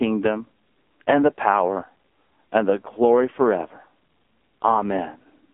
kingdom and the power and the glory forever. Amen.